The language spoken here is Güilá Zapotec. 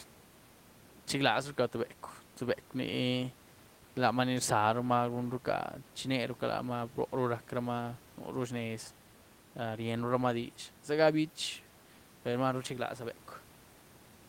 rchiglazruca tïé becw-tïé becw ni, lamaa ni rzarumaa, runruca chineruca lamaa, brooru rac' ramaa, nuru zhnez, rníérumaa dizh, ziega bích per maru rchiglaza becw.